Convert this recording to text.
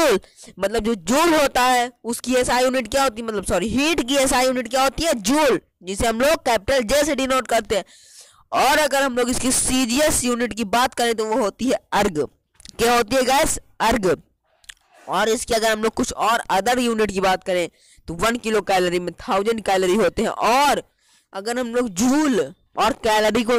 joule मतलब जो joule होता है उसकी एस आई यूनिट क्या होती है मतलब सॉरी हीट की एस आई यूनिट क्या होती है जूल जिसे हम लोग कैपिटल जे से डिनोट करते हैं और अगर हम लोग इसकी सीरियस यूनिट की बात करें तो वो होती है अर्ग क्या होती है गैस अर्ग और इसके अगर हम लोग कुछ और अदर यूनिट की बात करें तो वन किलो कैलोरी में थाउजेंड कैलोरी होते हैं और अगर हम लोग जूल और कैलोरी को